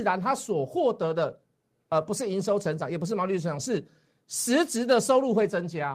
然它所获得的呃，不是营收成长，也不是毛利率成长，是实质的收入会增加，